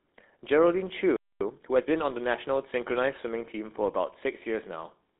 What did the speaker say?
Geraldine Chew who has been on the national synchronised swimming team for about six years now